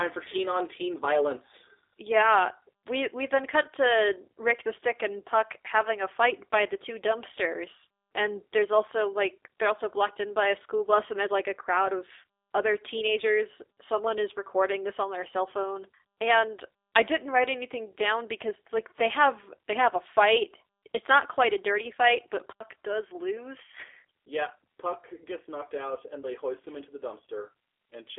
for teen on teen violence. Yeah. We we then cut to Rick the Stick and Puck having a fight by the two dumpsters. And there's also like they're also blocked in by a school bus and there's like a crowd of other teenagers. Someone is recording this on their cell phone. And I didn't write anything down because it's like they have they have a fight. It's not quite a dirty fight, but Puck does lose. yeah, Puck gets knocked out and they hoist him into the dumpster and